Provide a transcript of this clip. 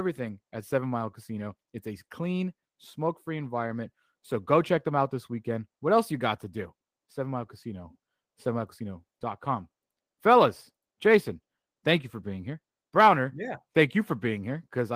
everything at Seven Mile Casino. It's a clean, smoke free environment. So go check them out this weekend. What else you got to do? Seven Mile Casino, sevenmilecasino.com. Fellas, Jason, thank you for being here. Browner, yeah, thank you for being here because I